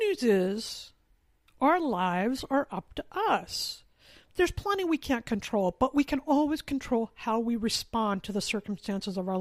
news is our lives are up to us. There's plenty we can't control, but we can always control how we respond to the circumstances of our